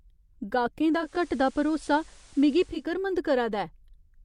गाह्कें दा घटदा भरोसा मिगी फिकरमंद करै दा ऐ ।